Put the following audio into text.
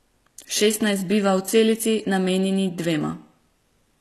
Šest nas biva v celici, namenjeni dvema.